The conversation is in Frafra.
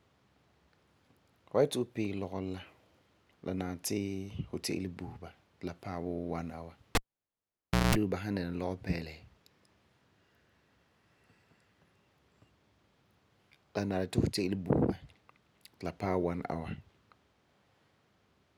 hu han yeti hu pee lɔgerɔ la, la nari ti hu te'ele buhe ba ti ba paɛ wuu 1 hour wuu ba san dɛna lɔgepɛɛlesi. la nari ti hu te'ele buhe ba ti ba paɛ 1 hour